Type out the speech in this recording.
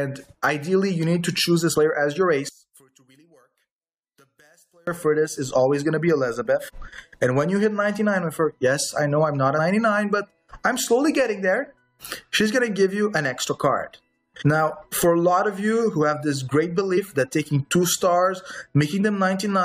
and ideally you need to choose this player as your ace for it to really work. The best player for this is always going to be Elizabeth. And when you hit 99 with her, yes, I know I'm not at 99, but I'm slowly getting there she's going to give you an extra card. Now, for a lot of you who have this great belief that taking two stars, making them 99,